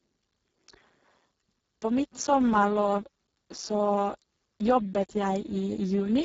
På mitt sommarlov så jobbet jeg i juni.